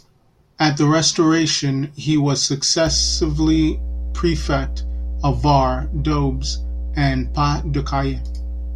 At the Restoration he was successively prefect of Var, Doubs and Pas-de-Calais.